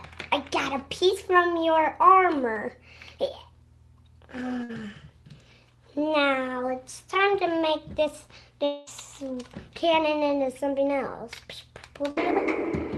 got a piece from your armor. Now it's time to make this this cannon into something else.